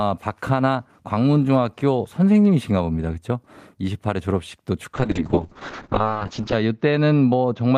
박하나 광문중학교 선생님이신가 봅니다. 그렇죠? 28회 졸업식도 축하드리고 아, 진짜 이때는 뭐 정말